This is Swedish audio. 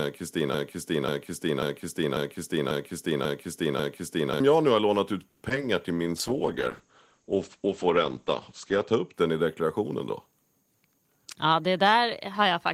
jag nu har lånat ut pengar till min svåger och, och får ränta, ska jag ta upp den i deklarationen då? Ja, det där har jag